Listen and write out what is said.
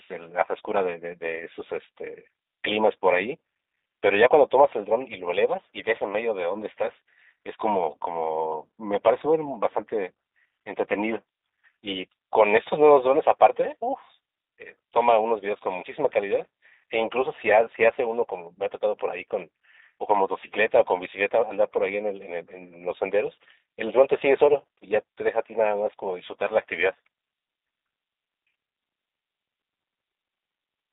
el- la frescura de, de, de esos este, climas por ahí. Pero ya cuando tomas el dron y lo elevas y ves en medio de dónde estás, es como, como, me parece bueno, bastante entretenido. Y con estos nuevos drones aparte, uf, eh, toma unos videos con muchísima calidad. E incluso si, ha- si hace uno, como me ha tocado por ahí con, o con motocicleta o con bicicleta, andar por ahí en el, en el- en los senderos, el dron te sigue solo y ya te deja a ti nada más como disfrutar la actividad.